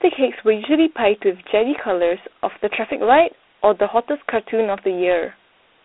cakes were usually piped with jelly colours of the traffic light or the hottest cartoon of the year